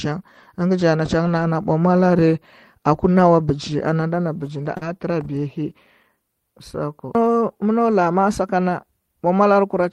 zangh na cha ngɚ naa na ɓwa molare aku nawa bɚgi ana ada na bɚgi nda tɚrabiya hɚ mɚno la. a ma. a sakana ɓwa molare kuracha